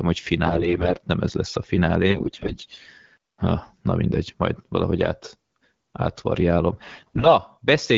hogy finálé, mert nem ez lesz a finálé, úgyhogy ha, na mindegy, majd valahogy át, átvariálom. Na, beszéljünk